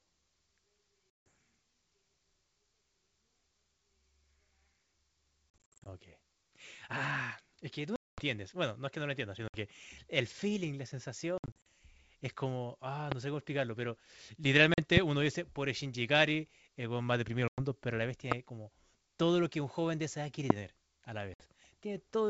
Ok. Ah, es que tú entiendes. Bueno, no es que no lo entiendas, sino que el feeling, la sensación, es como, ah, no sé cómo explicarlo, pero literalmente uno dice, pobre Shinji Ikari, el weón más deprimido mundo, pero a la vez tiene como todo lo que un joven de esa edad quiere tener, a la vez. Tiene todo